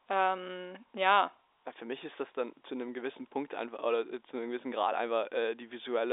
Ähm, ja, für mich ist das dann zu einem gewissen Punkt einfach oder äh, zu einem gewissen Grad einfach äh, die visuelle,